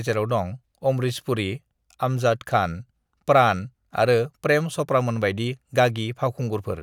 गेजेराव दं- अमरीश पुरी, अमजद खान, प्राण आरो प्रेम चपड़ामोनबायदि गागि फावखुंगुरफोर।"